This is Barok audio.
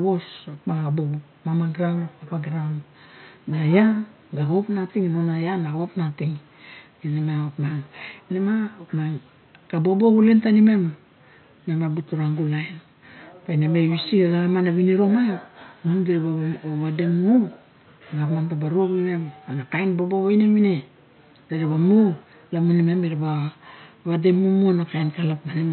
rawa wos mama graun papa graun mo na ia na xop nating in miarg opiang inemea opa ka boboe xulen tawimem mem a ba turangu lain opa eiwisik a xo ana winiro ma moxa wade mu lamun men miraba wade xulen